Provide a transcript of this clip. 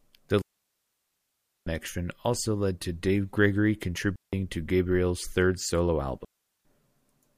The connection also led to Dave Gregory contributing to Gabriel's third solo album.